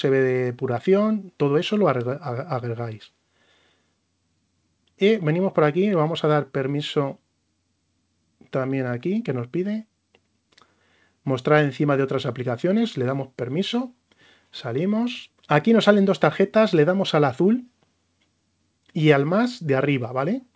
de depuración, todo eso lo agregáis venimos por aquí, vamos a dar permiso también aquí, que nos pide. Mostrar encima de otras aplicaciones, le damos permiso. Salimos. Aquí nos salen dos tarjetas, le damos al azul y al más de arriba, ¿vale?